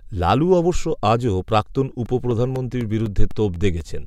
লালু অবশ্য আজও প্রাক্তন উপপ্রধানমন্ত্রীর বিরুদ্ধে তোপ দেগেছেন